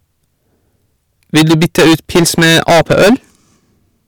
- Vil du bytte ut pils med Ap-øl?